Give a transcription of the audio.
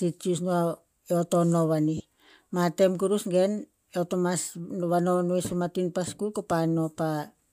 choose no a eo to no vani. Ma tem kurus gen eo to mas vanono e sumatin pa skul ko pa no